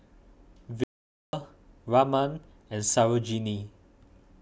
Vinoba Raman and Sarojini